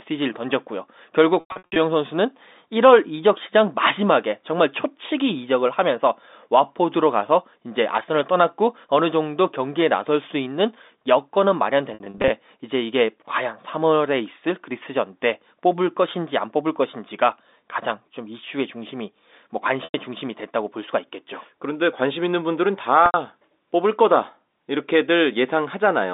메시지를 던졌고요. 결국 박주영 선수는 1월 이적 시장 마지막에 정말 초치기 이적을 하면서 와포드로 가서 이제 아스널 떠났고 어느 정도 경기에 나설 수 있는 여건은 마련됐는데 이제 이게 과연 3월에 있을 그리스전 때 뽑을 것인지 안 뽑을 것인지가 가장 좀 이슈의 중심이 뭐 관심의 중심이 됐다고 볼 수가 있겠죠. 그런데 관심 있는 분들은 다 뽑을 거다. 이렇게들 예상하잖아요.